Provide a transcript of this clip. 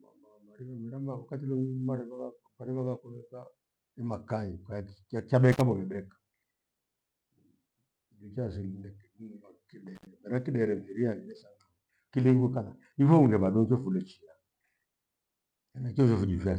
ma- ma- mariwe meramba oh! wakati uleule maripha kwathimba gwakeyeka, ni makali kwachi kiachabeka pho bebeka. Kijo kya asili nndeke nndevalu kidere, mera kidere mifiri haghire sana kiliighuka na ivunge vadu ngifule chia henachio ivo fijo fya